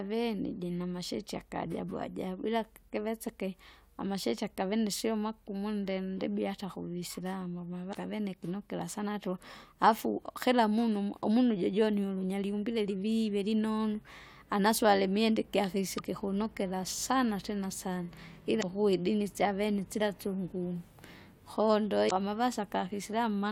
javene jinamashariti akajabu ajabu ila ki- kiveseke, amashariti akavene sio magumu undendebia hata kuvisilamu amavazi akavene kinokira sana tu! afu kira munu um- umunu jojoni ulunyari umbile livivi linonu, anaswale imwenda igyakisilamu kikunokera sana tena sana ila pokuidini syavene sila syungumu, koo ndoivo amavazi akakisilamu